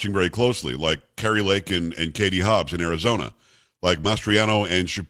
very closely, like Kari Lake and, and Katie Hobbs in Arizona, like Mastriano and